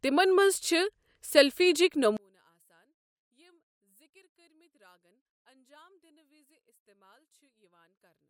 تِمَن منٛز چھِ سلفیجٕک نموٗنہٕ آسان یِم ذِکر کٔرمٕتۍ راگَن انجام دِنہٕ وِزِ استعمال چھُ یِوان کرنہٕ۔